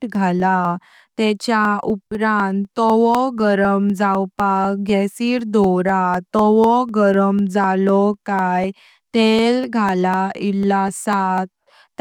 घाला। तच्य उपरन तवो गरम जावपाक गासिर दोवरा। तवो गरम जालो काये तेल घाला इल्लासा।